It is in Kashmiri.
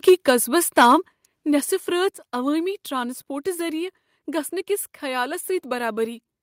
قصبس تام نیصف رٲژ عوٲمی ٹرٛانسپورٹہٕ ذریعہ گژھنہٕ كِس خیالس سٕتۍ برابری